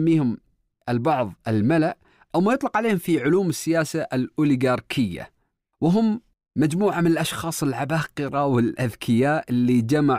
يسميهم البعض الملأ أو ما يطلق عليهم في علوم السياسة الأوليغاركية وهم مجموعة من الأشخاص العباقرة والأذكياء اللي جمعوا